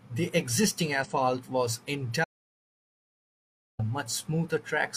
The existing asphalt was entirely a much smoother track